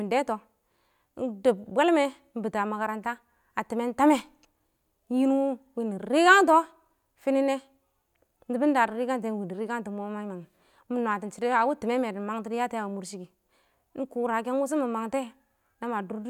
mɪ detɔ ɪng dəb bwɛlmɛ ɪng bɪtɔ makaranta a tɪmɛn tamɛ ɪng yɪn wʊ wɪnɪ rɪkangtɔ fɪnɪ nɛ, nɪbɔn da dɪ riɒkangtɛ ɪng wɪ dɪ rɪkangtɔ, ɪng mɔ na mɪ nwadɔ a wɪ shɪdɔn da tɪmɛ mɛ dɪ yatɔ yaam a mʊrshɪ kɪ, ɪng kʊrakɛ ɪng wʊshɔ, mɪ mangtɛ na ma dʊr dɔ